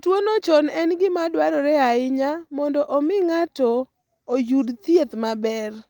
tuwono chon en gima dwarore ahinya mondo omi ng'ato oyud thieth maber.